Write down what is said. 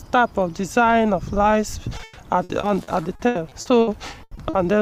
type of design of lights at the on, at the tail so and then